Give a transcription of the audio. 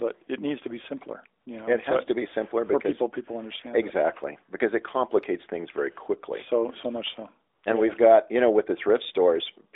But it needs to be simpler. You know, it has to be simpler because people people understand exactly because it complicates things very quickly. So so much so. And yeah. we've got, you know, with the thrift stores,